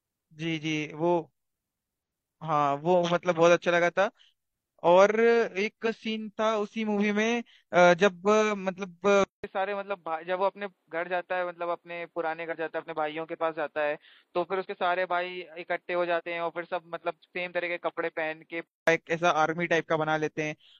जी जी वो हाँ वो मतलब बहुत अच्छा लगा था और एक सीन था उसी मूवी में अ, जब अ, मतलब अ, उसके सारे मतलब भा- जब वो अपने घर जाता है मतलब अपने पुराने घर जाता है अपने भाइयों के पास जाता है तो फिर उसके सारे भाई इकट्ठे हो जाते हैं और फिर सब मतलब सेम तरह के कपड़े पहन के पूरा एक ऐसा आर्मी टाइप का बना लेते हैं